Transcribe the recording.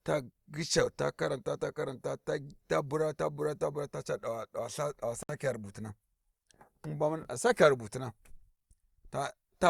ta ghishan ta karanta ta bura ta bura ta bura ta ca ta da dawa dawa sakya rubutina, mun bamun da sakya rubutinata ta